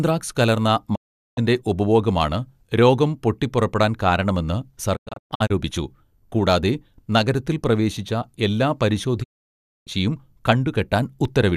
Anthrax കലർന്ന ഉപഭോഗമാണ് രോഗം പൊട്ടിപ്പുറപ്പെടാൻ കാരണമെന്ന് സർക്കാർ ആരോപിച്ചു, കൂടാതെ നഗരത്തിൽ പ്രവേശിച്ച എല്ലാ പരിശോധിക്കാത്ത ഇറച്ചിയും കണ്ടുകെട്ടാൻ ഉത്തരവിട്ടു.